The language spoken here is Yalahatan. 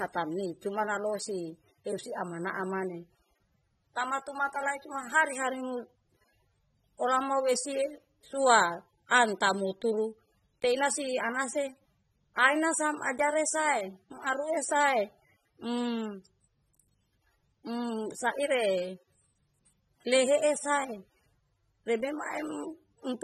tamni cuma nalosi eosi amanaa amane. Tamatumata lae cuma hari-hari mu olama wehsie sua, anta muturu teinasi anahse ainasam ajaresae arue sae saire lehee sae. Rebe mae